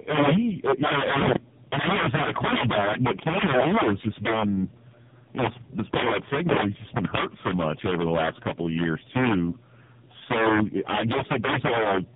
and he, yeah, and and I know he's not a cornerback, but Keanu Neal has just been, you know, as, as part of that secondary, he's just been hurt so much over the last couple of years too so I guess it does look like,